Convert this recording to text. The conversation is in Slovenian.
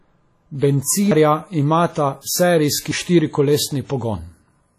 Bencinarja imata serijski štirikolesni pogon.